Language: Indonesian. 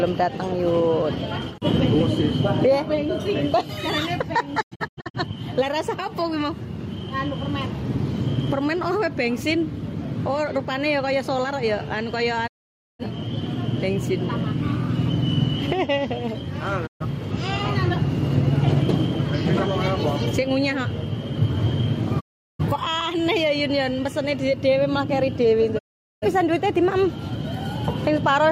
belum datang Yun. Ya. Lah rasa apa kuwi mau? Anu permen. Permen oleh bensin. Oh, rupanya ya kayak solar ya, anu kayak Lengsin. Ah, Sing ha? Kok aneh ya yun yun pesene dhewe malah keri dhewe kuwi. sanduite di mam. Sing separo